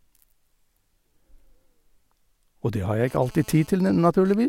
Og det har jeg ikke alltid tid til, ne naturligvis.